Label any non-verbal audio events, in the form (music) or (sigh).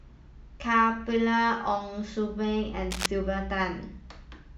Ka Perumal Ong (unintelligible) Bee and Sylvia Tan